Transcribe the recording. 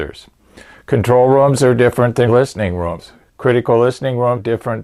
Control rooms are different than listening rooms. Critical listening rooms different